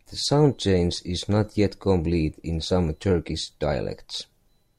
The sound change is not yet complete in some Turkish dialects.